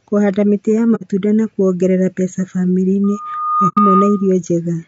Kũhanda mĩtĩ ya matunda no kuongerere mbeca bamĩrĩ-inĩ o hamwe na irio njega.